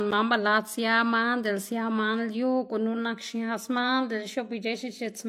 man ba lad sia man dela sia man lyu gunu nak xñaz man, dela xioꞌbic̲h̲e x̱ix̱its